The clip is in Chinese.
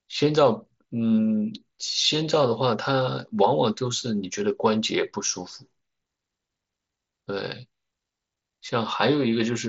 先兆，嗯，先兆的话，它往往都是你觉得关节不舒服。对，像还有一个就